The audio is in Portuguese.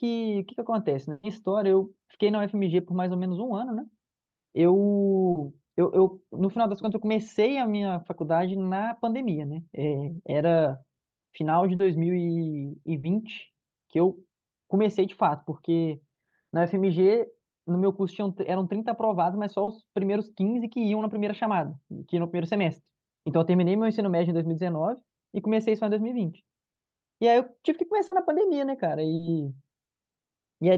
que. O que que acontece? Na minha história, eu fiquei na UFMG por mais ou menos um ano, né? eu, eu, eu, no final das contas, eu comecei a minha faculdade na pandemia, né? É, era final de 2020 que eu comecei de fato, porque na FMG, no meu curso, tinham, eram 30 aprovados, mas só os primeiros 15 que iam na primeira chamada, que iam no primeiro semestre. Então, eu terminei meu ensino médio em dois mil e dezenove e comecei só em 2020. E vinte. E aí, eu tive que começar na pandemia, né, cara? E, e aí,